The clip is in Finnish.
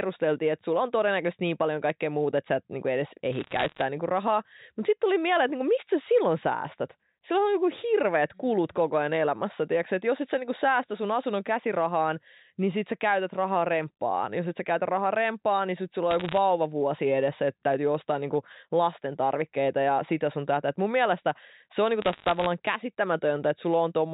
perusteltiin, että sulla on todennäköisesti niin paljon kaikkea muuta, että sä et niin kuin edes ehdi käyttää niin kuin rahaa. Mutta sitten tuli mieleen, että niin kuin, mistä sä silloin säästät? sillä on joku hirveät kulut koko ajan elämässä, tiedätkö? Et jos et sä niinku säästä sun asunnon käsirahaan, niin sit sä käytät rahaa rempaan. Jos et sä käytä rahaa rempaan, niin sit sulla on joku vauvavuosi edessä, että täytyy ostaa niinku lasten tarvikkeita ja sitä sun tätä. Et mun mielestä se on niinku taas tavallaan käsittämätöntä, että sulla on